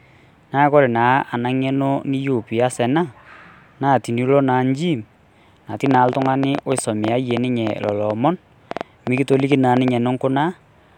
naku ore naa ena ng'eno niyieu piyas ena naa tinilo naa injim natii naa iltung'ani oisomeayie ninye lolo omon mikitoliki naa ninye enunkunaa